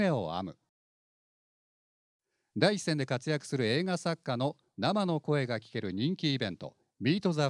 を編む」第一線で活躍する映画作家の生の声が聞ける人気イベント「ミート・ザ・